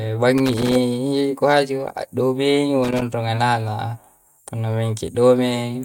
bangngi i, injo ji kuhaju, addomengi mo naung rung ana'-ana'a. Punna maingki ddomeng,